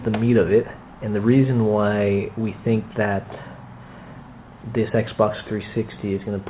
to the meat of it, and the reason why we think that this Xbox 360 is going to